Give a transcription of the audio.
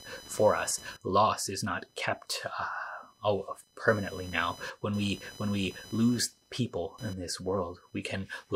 for us. Loss is not kept. Uh, Oh, permanently now. When we when we lose people in this world, we can